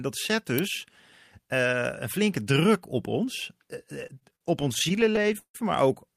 dat zet dus eh, een flinke druk op ons, op ons zielenleven, maar ook